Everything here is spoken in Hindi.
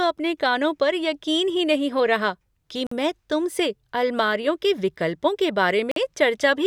अपने कानों पर यकीन ही नहीं हो रहा कि मैं तुमसे अलमारियों के विकल्पों के बारे में चर्चा भी